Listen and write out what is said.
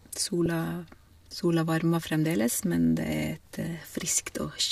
sola Sola varmer fremdeles, men det er et friskt og